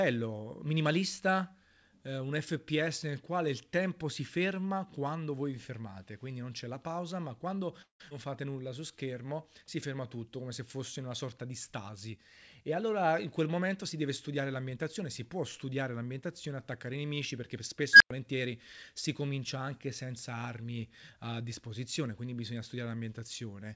bello, minimalista, eh, un FPS nel quale il tempo si ferma quando voi vi fermate, quindi non c'è la pausa, ma quando non fate nulla su schermo si ferma tutto come se fosse in una sorta di stasi. E allora in quel momento si deve studiare l'ambientazione, si può studiare l'ambientazione, attaccare i nemici perché spesso volentieri si comincia anche senza armi a disposizione, quindi bisogna studiare l'ambientazione.